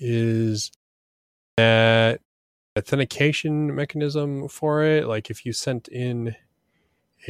is that authentication mechanism for it, like if you sent in